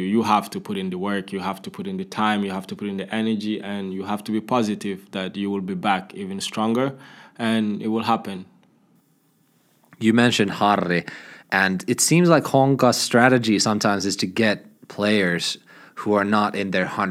You have to put in the work, you have to put in the time, you have to put in the energy, and you have to be positive that you will be back even stronger and it will happen. You mentioned Harry, and it seems like Honka's strategy sometimes is to get players who are not in their